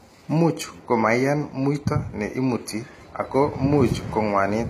Much komaiyan muito ne imuti ako much ko ng'wanit.